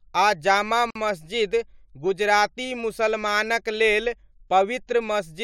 आ जामा मसजिद गुजराती मुसलमानक लेल पवित्र मसजिद